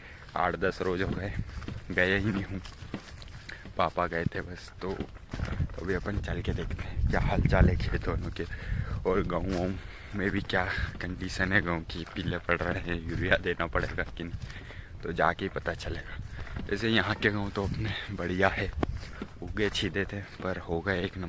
आठ दस रोज हो गए गए ही नहीं हूँ पापा गए थे बस तो तो अभी अपन चल के देखते हैं क्या हालचाल है खेत दोनों के और गाँव में भी क्या कंडीशन है गाँव की पीले पड़ रहे हैं यूरिया देना पड़ेगा कि नहीं तो जाके ही पता चलेगा जैसे यहाँ के गाँव तो अपने बढ़िया है उगे छीदे थे पर हो गए एक